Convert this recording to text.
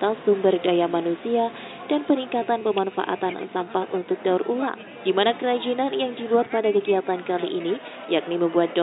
sumber daya manusia dan peningkatan pemanfaatan sampah untuk daur ulang, di mana kerajinan yang dibuat pada kegiatan kali ini yakni membuat